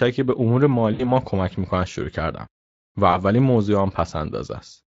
به امور مالی ما کمک میکنن شروع کردم و اولین موضوع آن پسنداز است.